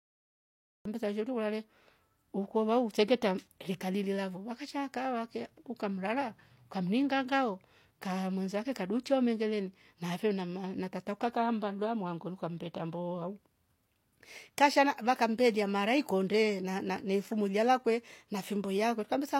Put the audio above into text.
wakambashetu lale ukova wu sengeta rekariri lavo wakasha kawakia ukamrara ukamningao ka mwenzake kaduchia umengelereni nave nama na tata ukakamba dua mwangolurka mbe tambo au, kashana vakambe lia marai konde na- na- nanefumulia kwe na fimbo yakwe kabisa